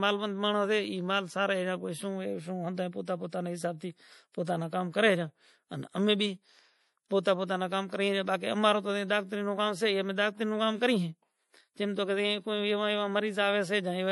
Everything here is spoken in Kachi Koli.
ماناں ای وات سے بولوا نتھی آتا کہ بھائی تمارو کام نتھی صاحب سے ہانڑ زے تمیں وات کرتا ناں آڑے ایوے حساب تھیں ایوے مانڑاں ناں دبے رہی زائے۔ آج جگت نیں اندر کافی الجھن ہوسے کافی پریشانی سے ایتلیوں پریشانیوں سے کہ مانڑاں